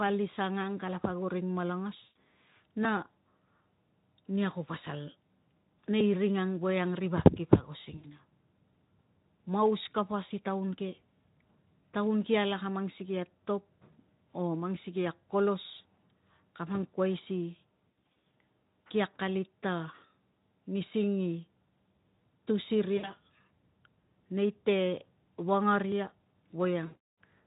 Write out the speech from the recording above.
i sanga ang kalapa ago e ring malangas na nia ko pasal nei ring ang voiang a ri vap kipo ago singina. Maus kapa si taun ke, taun i alak a mang sikei a top, o mang sikei a kolos kapa angkuai si ki akalit ta ngising i tus iria, neite vangaria voiang